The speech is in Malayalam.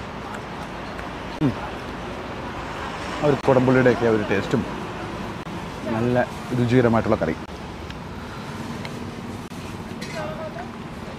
ആ ഒരു കുടമ്പുള്ളിയുടെയൊക്കെ ആ ഒരു ടേസ്റ്റും നല്ല രുചികരമായിട്ടുള്ള കറി